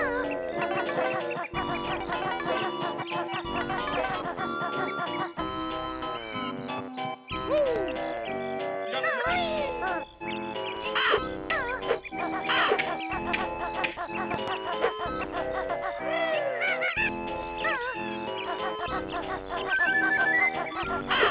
ha! ハ